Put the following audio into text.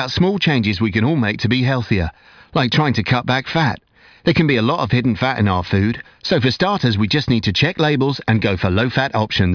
small changes we can all make to be healthier, like trying to cut back fat. There can be a lot of hidden fat in our food, so for starters, we just need to check labels and go for low fat options.